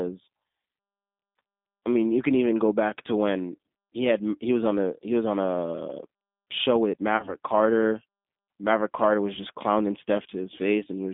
I mean, you can even go back to when he had he was on a he was on a show with Maverick Carter. Maverick Carter was just clowning Steph to his face and he was